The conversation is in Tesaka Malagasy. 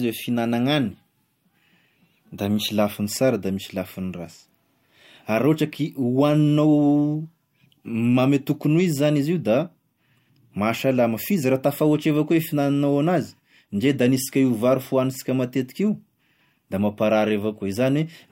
izy io, fihinanagn'anigny, da misy lafiny sara da misy lafiny rasy, ary raha ohatry ki hoaninao m- raha ame tokony ho izy zany io da mahasalama, f'izy raha tafahoatry avao koa i fihinananao an'azy, ndre da gn'asika io vary fohanisika matetiky io, da mamparary avao koa i, izany hoe